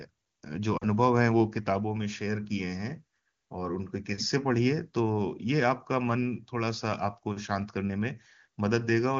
अ, जो अनुभव हैं वो किताबों में शेयर किए हैं और उनके किस्से पढ़िए तो ये आपका मन थोड़ा सा आपको शांत करने में मदद देगा और